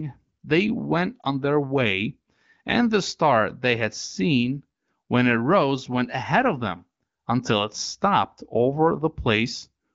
they went on their way, and the star they had seen when it rose went ahead of them until it stopped over the place